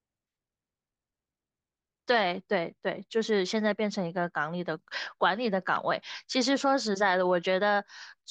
对对对，就是现在变成一个港里的管理的岗位。其实说实在的，我觉得